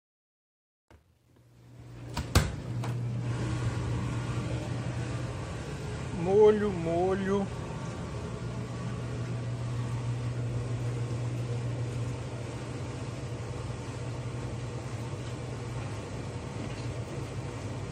molho, molho.